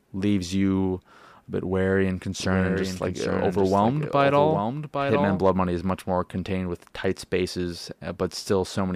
leaves you a bit wary and concerned and just like overwhelmed by it all. Hitman Blood Money is much more contained with tight spaces, uh, but still so many